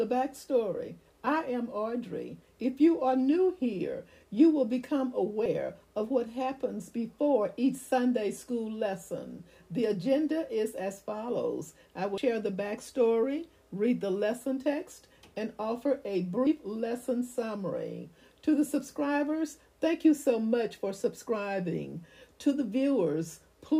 Backstory. I am Audrey. If you are new here, you will become aware of what happens before each Sunday school lesson. The agenda is as follows I will share the backstory, read the lesson text, and offer a brief lesson summary. To the subscribers, thank you so much for subscribing. To the viewers,